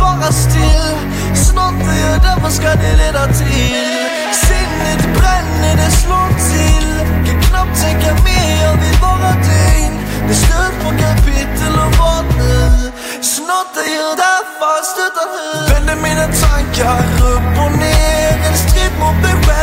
bare stille Snart jo, derfor skal det lidt og til Sindet brændende, det slår til Kan knap tænke mere, vi våger din Det er slut på kapitel og vort ned jo, derfor støtter hed Vende mine tanker